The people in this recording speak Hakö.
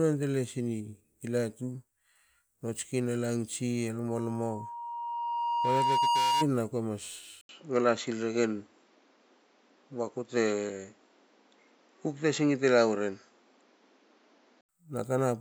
antuen lesini latu notskin a langits a lmolmo. Pota te kterin akue mas ngala silregen bakute kukute singi tela weren na tana